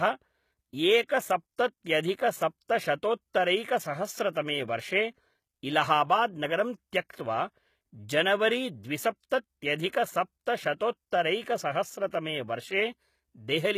एकसप्तत्यधिकसप्तशतोत्तरैकसहस्रतमे वर्षे इलाहाबाद् नगरं त्यक्त्वा जनवरी द्विसप्तत्यधिकसप्तशतोत्तरैकसहस्रतमे वर्षे देहलीं